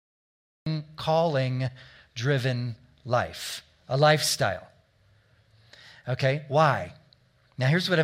calling driven life, a lifestyle. Okay, why? Now, here's what I'm